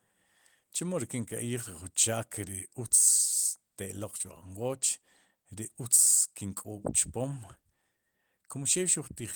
Chemo ri kin ka'yij ri jun chaak ri utz te'loq chb'aq'nwooch, ri utz kin k'oob'chpoom, kum xew xuj